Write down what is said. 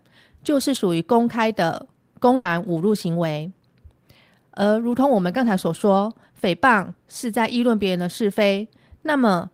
就是属于公开的公然侮辱行为。而如同我们刚才所说。诽谤是在议论别人的是非，那么